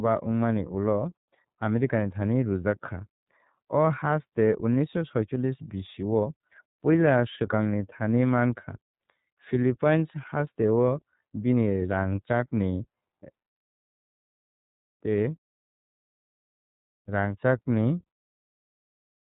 wngmani ulo America ni thani rwjak kha. O haste unnisho sicholish bisio puila swkangni thani mankha. Philippines hasteo bini rangchakni tei rangchakni